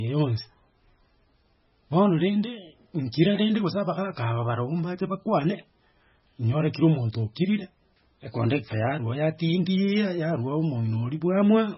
yonsi. Bono rende, nkira rende gose abagaka aba barobwo mbache bakwane, nyora kira omonto okirire, econductor yarwa oo yatindiaaaa, yarwa omong'ina oria bwamua,